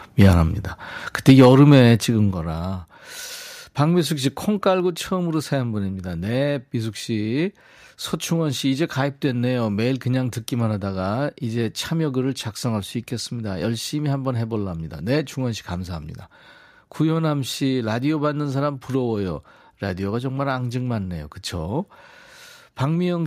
미안합니다. 그때 여름에 찍은 거라. 박미숙 씨 콩 깔고 처음으로 사연 보냅니다. 네, 미숙 씨. 서충원 씨 이제 가입됐네요. 매일 그냥 듣기만 하다가 이제 참여글을 작성할 수 있겠습니다. 열심히 한번 해볼랍니다. 네, 충원 씨 감사합니다. 구현암 씨 라디오 받는 사람 부러워요. 라디오가 정말 앙증맞네요. 그쵸? 박미영